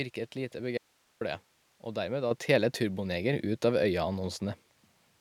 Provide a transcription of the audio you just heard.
virket lite for det - og dermed datt hele Turboneger ut av Øya-annonsene.